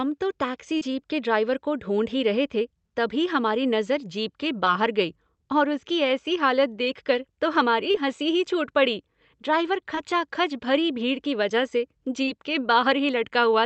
हम तो taxi jeep के ड्राइवर को ढूंढ ही रहे थे, तभी हमारी नज़र जीप के बाहर गई और उसकी ऐसी हालत देखकर तो हमारी हँसी ही छूट पड़ी, ड्राइवर खचाखच भरी भीड़ की वजह से जीप के बाहर ही लटका हुआ